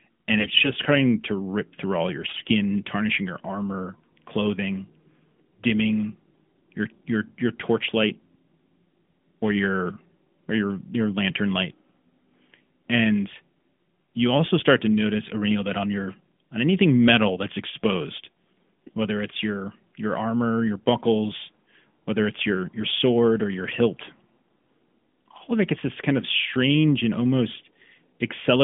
And it's just starting to rip through all your skin, tarnishing your armor, clothing, dimming your your your torchlight or your or your your lantern light. And you also start to notice, Eryniel, that on your on anything metal that's exposed, whether it's your your armor, your buckles, whether it's your your sword or your hilt. All of it gets this kind of strange and almost accelerated